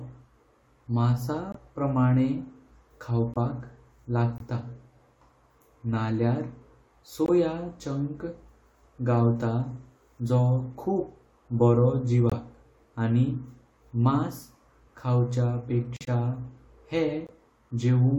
मासा प्रमाणे खावपाक लागतां नजाळ्यार सोया चुंक गावता। जो खूप बरो जीवांक आनी मास खावच्या पेकशा हे जेवुंक